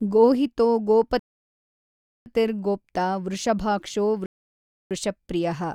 ಗೋಹಿತೋ ಗೋಪತಿರ್ಗೋಪ್ತಾ ವೃಷಭಾಕ್ಷೋ ವೃಷಪ್ರಿಯಃ।